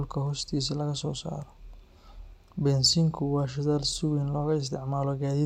dhulka hoostiisa laga soo saaro. Bensiinku waa shidaal si weyn looga isticmaalo gaadiidka